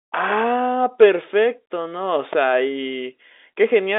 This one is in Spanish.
Ah, perfecto, ¿no? O sea, y qué genial,